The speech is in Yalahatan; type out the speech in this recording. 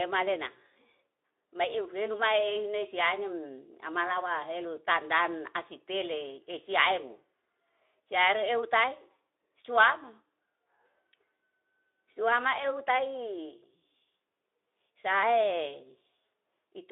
lena. Mae ehu helu mae himne sianem ama lawa helu tandan asitele esiah eru, siaheru ehu tae suam suame ehu tai sae itu